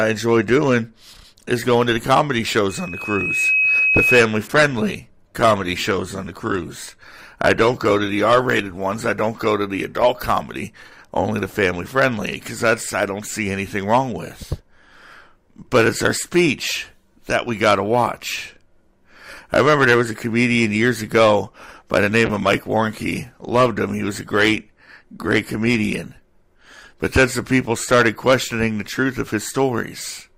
I enjoy doing is going to the comedy shows on the cruise, the family friendly comedy shows on the cruise. I don't go to the R rated ones, I don't go to the adult comedy, only the family friendly, because that's, I don't see anything wrong with. But it's our speech that we gotta watch. I remember there was a comedian years ago by the name of Mike Warnke. Loved him. He was a great, great comedian. But then some people started questioning the truth of his stories.